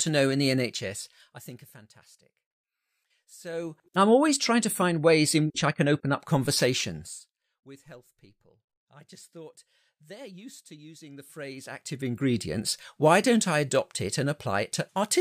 to know in the NHS, I think, are fantastic. So I'm always trying to find ways in which I can open up conversations with health people I just thought they're used to using the phrase active ingredients. Why don't I adopt it and apply it to